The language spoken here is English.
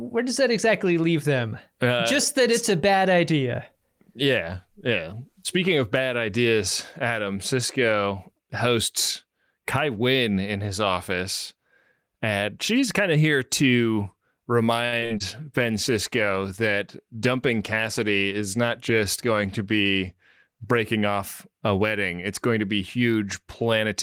where does that exactly leave them? Uh, Just that it's a bad idea. Yeah, yeah. Speaking of bad ideas, Adam Sisko hosts Kai Wynn in his office, and she's kind of here to remind Ben Sisko that dumping Kasidy is not just going to be breaking off a wedding, it's going to be huge